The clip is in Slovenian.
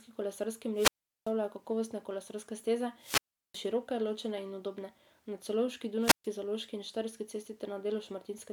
kolesarski izpostavljajo kakovostne kolesarske steze, široke, ločene in udobne, na Celovški, Dunajski, Zaloški in Štajerski cesti ter na delu Šmartinske